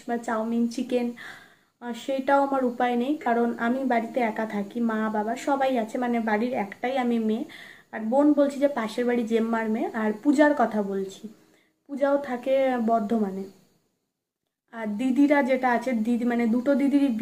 বা chowmein chicken সেটাও আমার উপায় নেই কারণ আমি বাড়িতে একা থাকি মা বাবা সবাই আছে মানে বাড়ির একটাই আমি মেয়ে আর বোন বলছি যে পাশের বাড়ি জেম্মার মেয়ে আর পূজার কথা বলছি পূজাও থাকে বর্ধমানে আর দিদিরা যেটা আছে দিদি মানে দুটো দিদিরই